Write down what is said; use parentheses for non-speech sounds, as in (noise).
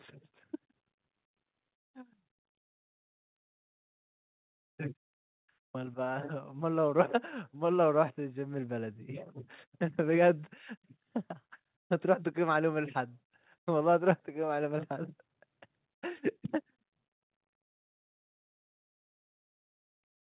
امال بقى امال لو رحت امال لو رحت الجيم البلدي (laughs) بجد هتروح تقيم عليهم الحد والله هتروح تقيم عليهم الحد